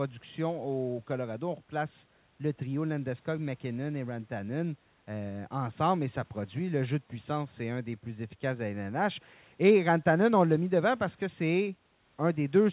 production au Colorado, on replace le trio Landeskog, McKinnon et Rantanen euh, ensemble et ça produit. Le jeu de puissance, c'est un des plus efficaces de la LNH. Et Rantanen, on l'a mis devant parce que c'est un des deux